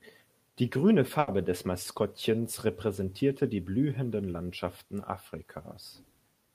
Die grüne Farbe des Maskottchens repräsentierte die blühenden Landschaften Afrikas.